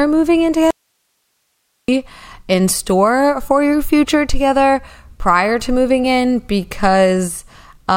moving in together in store for your future together prior to moving in because